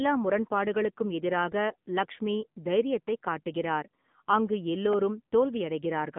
எல்லா முரண்பாடுகளுக்கும் எதிராக, லக்ஷ்மி தைரியத்தைக் காட்டுகிறார், அங்கு எல்லோரும் தோல்வியடைகிறார்கள்.